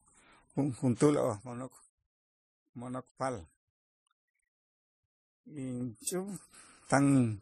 ju- juntuul a' mo'nok- mo'nokpaal inch'up tan in-